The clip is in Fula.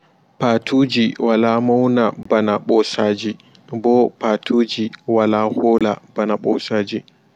Paatuji wala mauna ɓana ɓosaaji bo paatuji wala hoola bana ɓosaaji.